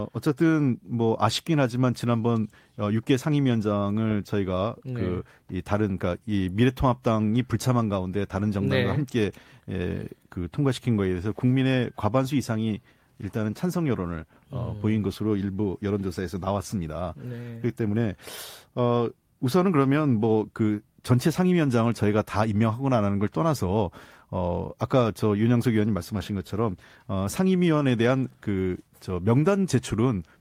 어쨌든 뭐 아쉽긴 하지만 지난번 6개 어, 상임위원장을 저희가 네. 그이 다른 그러니까 이 미래통합당이 불참한 가운데 다른 정당과 네. 함께 에, 예, 그 통과시킨 거에 대해서 국민의 과반수 이상이 일단은 찬성 여론을 어, 음. 보인 것으로 일부 여론조사에서 나왔습니다. 네. 그렇기 때문에 어 우선은 그러면 뭐 그 전체 상임위원장을 저희가 다 임명하거나 안 하는 걸 떠나서 어 아까 저 윤영석 위원님 말씀하신 것처럼 어 상임위원에 대한 그저 명단 제출은